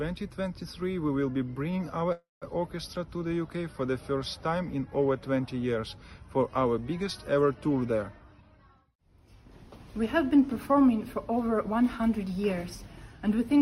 2023 we will be bringing our orchestra to the UK for the first time in over 20 years for our biggest ever tour there. We have been performing for over 100 years and we think